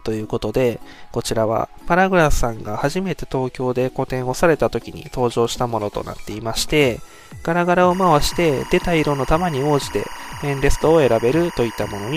ということで、こちらはパラグラスさんが初めて東京で個展をされた時に登場したものとなっていまして、ガラガラを回して出た色の玉に応じてペンレストを選べるといったものに